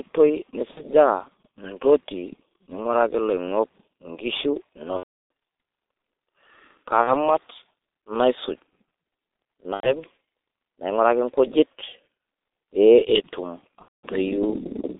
karamat naisuj nang'uraki inkujit pee etum aatoyu